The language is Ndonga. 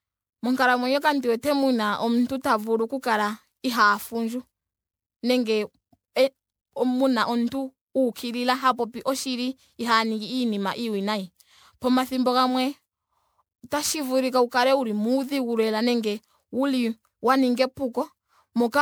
Monkalamwenyo kandi wete muna omuntu ta vulu oku kala ihaa fundju. Nenge e- muna omuntu uukilila ha popi oshili ihaa ningi iinima iiwinayi. Pamathimbo gamwe otashi vulika wu kale wuli muudhigu lela nenge wuli wa niga epuko moka